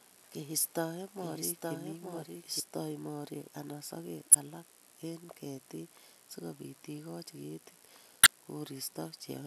keistoe mooriik che mi ng'wony: isto mooriik anak sogeek alak eng' keetit, si kobiit igoochi keetit koristow che